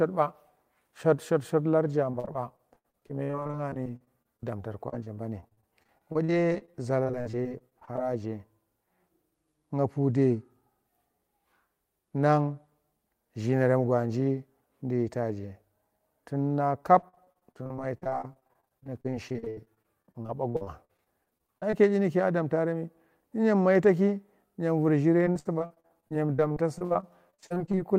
shwat shwat jarjay barba kime wandye anyi ndarkandi ajambanyi wandye zalala nje kharakje nga pude nang zhinerem gwanji yin ta de pude tun na kap tun maita nu kunshe nga ba goma? nake dyinuke a damta remi dyindyem maitaki dyem vur chire nusu ba dyem damta suba chem ki